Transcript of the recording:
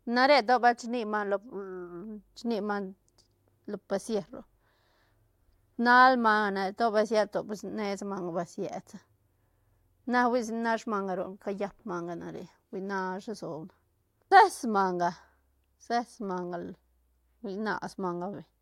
nare to bal chini manga lo chini manga lo pasier roc nal manga na re to ba siet to pues nesa manga ba siet sa na hui nash manga roc callap manga nare hui nasha soba ses manga- ses manga nas manga beñ